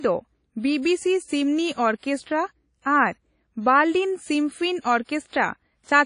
ᱫᱚ BBC symphony orchestra ᱟᱨ Berlin symphony orchestra